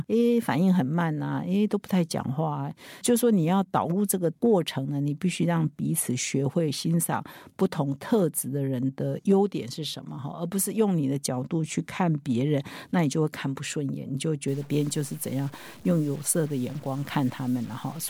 诶反应很慢呐，诶都不太讲话。就是说，你要导入这个过程呢，你必须让彼此学会欣赏不同特质的人的优点是什么哈，而不是用你的角度去看别人，那你就会看不顺眼，你就觉得别人就是怎样。用有色的眼光看他们，然后，所